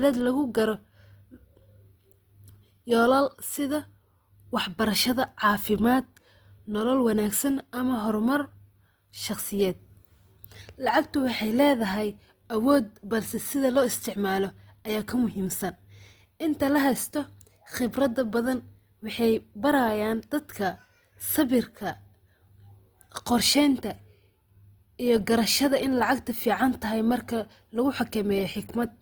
lagu kaloh yolala setha waxbarashada cafimdkaa nolo wanagsan amah hormar shaqsiyet lacgato waxay leethahay awood balse sethi lo isticmaloh Aya ka muhimsan inti lahaysatoh qebarada bathan maxay barayan dad sawirka qorsheynta iyo karashada ini lacga ta ficantahay marka lagu xagemeyoh xegmat .